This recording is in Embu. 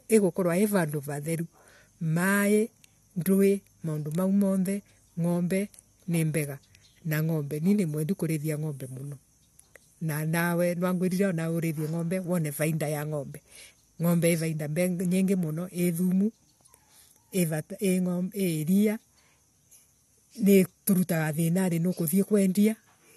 igukorwa ii vandu vatheru maii ndwi maundu mau monthe ngombe nimbega na ngombe nie nimwendu kurethia ngombe na anawe na ngwirire urethie ngombe wone vaida ya ngombe. Ngombe ii vaida nyingi muni ii thumu ii iria ni iturutaga thinari nukuthie kwendia